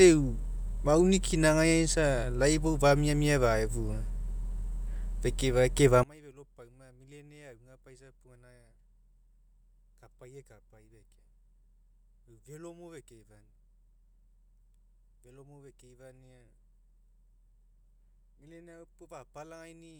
e'u mauni kinagai aga lai fou famiamia faefua fekeifa ekefamai felopauma millionaire auga paisa puo fapalagaini'i